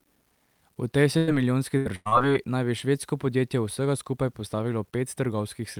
V tej sedemmilijonski državi naj bi švedsko podjetje vsega skupaj postavilo pet trgovskih